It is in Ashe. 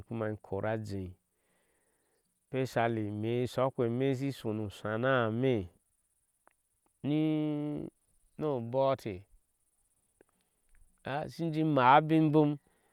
kuma in kora a jeei pesali ime sokpe ime ishi shonu úsamáa eme ni obbuyteh ishin jee iŋin maa abin ibom